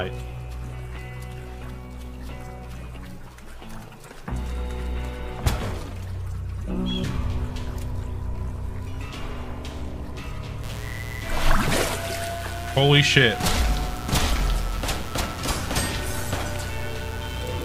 Holy shit.